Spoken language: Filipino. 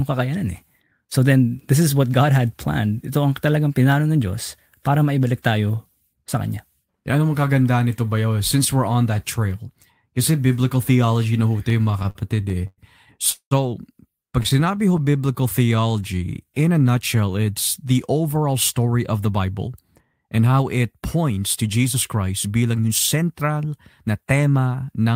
kakayanan eh. So then this is what God had planned. Ito ang talagang pinano ng Diyos para maibalik tayo sa kanya. Yeah, ano mong kagandahan nito Bayo since we're on that trail. Kasi biblical theology na ho ito yung mga kapatid eh. So, pag sinabi ho biblical theology, in a nutshell, it's the overall story of the Bible and how it points to Jesus Christ bilang yung central na tema ng